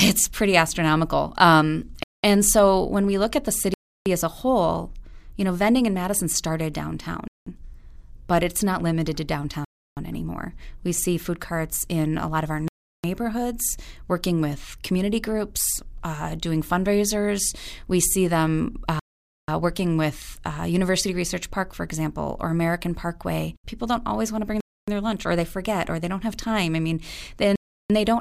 It's pretty astronomical. Um, and so when we look at the city as a whole, you know, vending in Madison started downtown but it's not limited to downtown anymore. We see food carts in a lot of our neighborhoods, working with community groups, uh, doing fundraisers. We see them uh, working with uh, University Research Park, for example, or American Parkway. People don't always want to bring their lunch, or they forget, or they don't have time. I mean, then they don't